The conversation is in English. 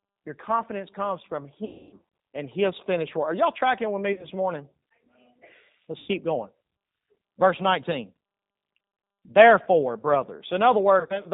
your confidence comes from and His finished work. Are y'all tracking with me this morning? Let's keep going. Verse 19. Therefore, brothers. In other words,